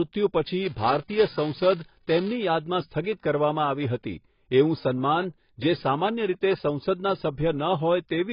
મૃત્યુ પછી, ભારતીય સંસદ તેમની યાદમાં સ્થગિત કરવામાં આવી હતી, એવું સન્માન, જે સામાન્ય રીતે સંસદના સભ્ય ન હોય તેવી